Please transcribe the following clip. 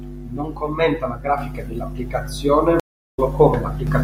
Non commenta la grafica dell'applicazione solo come l'applicazione